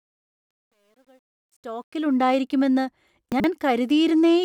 ഫോക്കസിനായുള്ള സ്പെയറുകൾ സ്റ്റോക്കിൽ ഉണ്ടായിരിക്കുമെന്ന് ഞാൻ കരുതിയിരുന്നേയില്ല.